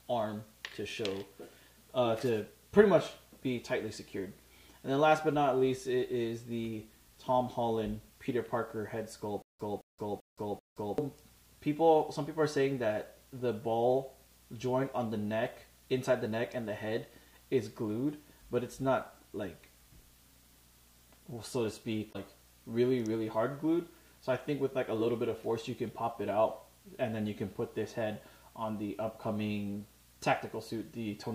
arm to show, uh, to pretty much be tightly secured. And then last but not least, it is the Tom Holland Peter Parker head sculpt. know people, some people are saying that the ball joint on the neck, inside the neck and the head, is glued, but it's not like so to speak, like really, really hard glued. So I think with like a little bit of force, you can pop it out, and then you can put this head on the upcoming tactical suit, the Tony